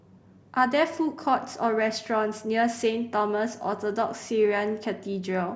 are there food courts or restaurants near Saint Thomas Orthodox Syrian Cathedral